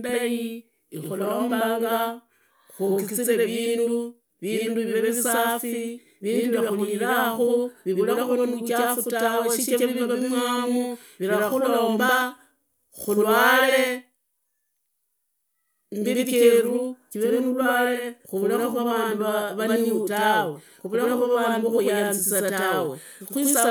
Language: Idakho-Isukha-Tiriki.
niindai ikulombanga, kuogizire vindu, vindu vivee visafi, vindu vya khurirakhu vivukle kuvaakhu navuchafu tawe, shichira nivarirakhu, vilakhulomba khulwale, mbiri cheru chive nurulwale, kuree vandu vaniu tawe, kuve kuva vandu va kuyanziza tawe, khu isavuni